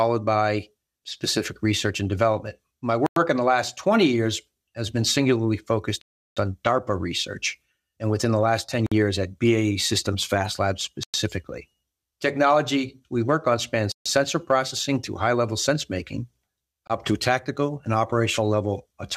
followed by specific research and development. My work in the last 20 years has been singularly focused on DARPA research, and within the last 10 years at BAE Systems Fast Lab specifically. Technology we work on spans sensor processing to high level sense making, up to tactical and operational level